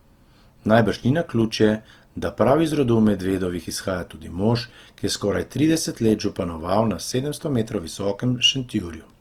Najbrž ni naključje, da prav iz rodu Medvedovih izhaja tudi mož, ki je skoraj trideset let županoval na sedemsto metrov visokem Šentjuriju.